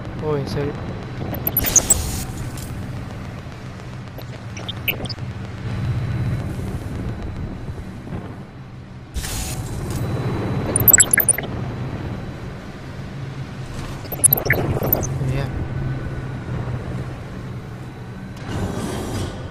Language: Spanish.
Uy, en serio.